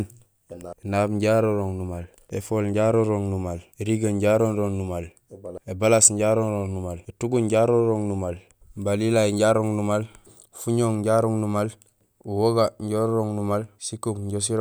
énaab inja arorong numaal, éfool inja raorong numaal, érigee inja arorong numaal, ébalaas inja arorong numaal, étuguñ inja arorong numaal, balilay inja arorong numaal, fuñooñ inja arorong numaal, uwoga inja sirong numaal, sikuub inja sirong